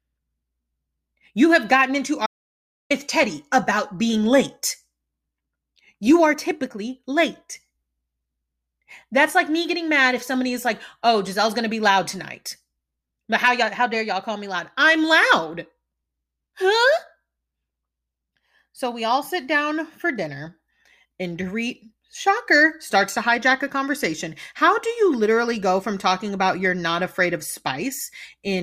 You have gotten into with Teddi about being late. You are typically late. That's like me getting mad if somebody is like, "Oh, Giselle's going to be loud tonight." But how y'all how dare y'all call me loud? I'm loud. Huh? So we all sit down for dinner, and Dorit, shocker, starts to hijack a conversation. How do you literally go from talking about you're not afraid of spice and